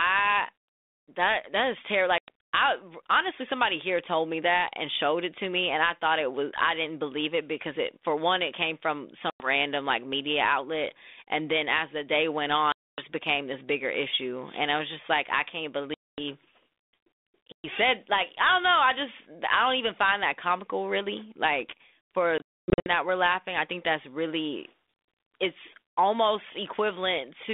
I that that is terrible. Like I honestly somebody here told me that and showed it to me and I thought it was I didn't believe it because it for one it came from some random like media outlet and then as the day went on just became this bigger issue and I was just like I can't believe he said like I don't know I just I don't even find that comical really like for the women that were laughing I think that's really it's almost equivalent